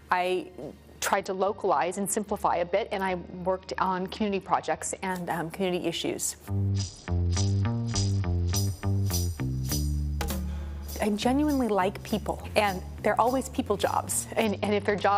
I tried to localize and simplify a bit, and I worked on community projects and um, community issues. I genuinely like people, and they're always people jobs. And, and if they're jobs